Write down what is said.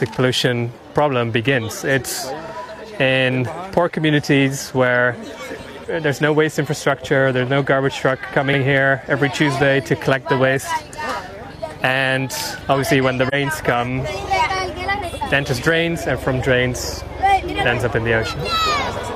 pollution problem begins. It's in poor communities where there's no waste infrastructure, there's no garbage truck coming here every Tuesday to collect the waste. And obviously when the rains come, then just drains and from drains it ends up in the ocean.